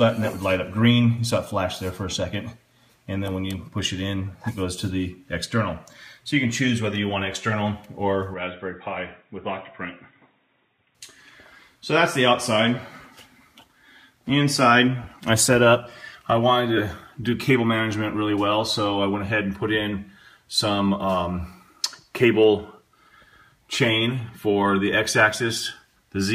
button, that would light up green. You saw it flash there for a second. And then when you push it in, it goes to the external. So you can choose whether you want external or Raspberry Pi with Octoprint. So that's the outside. The inside, I set up, I wanted to do cable management really well, so I went ahead and put in some um, cable chain for the x-axis, the